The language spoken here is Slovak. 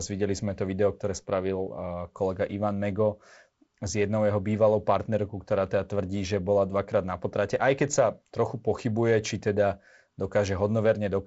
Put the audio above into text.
videli sme to video, ktoré spravil uh, kolega Ivan Mego s jednou jeho bývalou partnerkou, ktorá teda tvrdí, že bola dvakrát na potrate. Aj keď sa trochu pochybuje, či teda dokáže hodnoverne